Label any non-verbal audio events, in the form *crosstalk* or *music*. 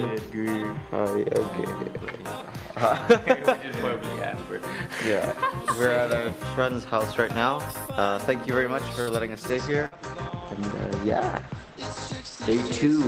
Hi Hi, okay. *laughs* we just Yeah. We're at a friend's house right now. Uh, thank you very much for letting us stay here. And uh, yeah. Day two